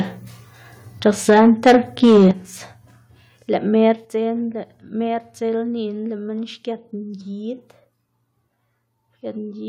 c̲h̲azë nter giedz, lëꞌ mer dzena mer dze lnina lëꞌ minn xgët ngid lëꞌ